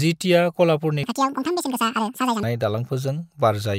जीतीया कोल्हापुरनि खाथियाव गंथाम बेसेन गोसा आरो साजाय जानाय दालांफोरजों बारजायो।